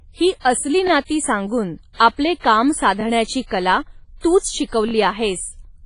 ही असली नाती सांगून आपले काम साधण्याची कला तूच शिकविली आहेस,